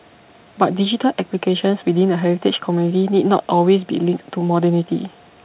but digital applications within the heritage community need not always be linked to modernity